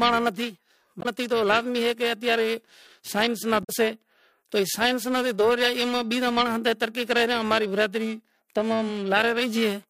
مارا نتھی۔ نتھی تو لازمی ھے کہ اتیارے سائنس نا سے۔ تو سائنس نو جو دور سے اینا بجا ماھڑں ترقی کری ریا اماری برادری تمم لارے رہی جی ھے۔